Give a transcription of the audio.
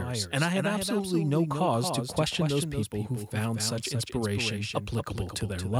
inspires. And I have absolutely no cause to question those people who found such inspiration information applicable to their